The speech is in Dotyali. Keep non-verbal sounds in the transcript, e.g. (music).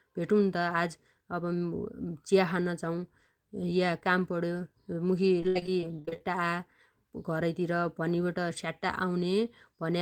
ल भेटुन्त आज अब (hesitation) च्या खान झाउ या काम पण्यो मुखी लागि भेट्ट आ घरैतिर भनिबट स्याट्ट आउन्या भन्या